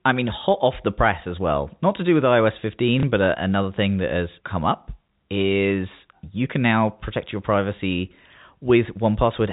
I mean, hot off the press as well. Not to do with iOS 15, but a, uh, another thing that has come up is you can now protect your privacy with 1Password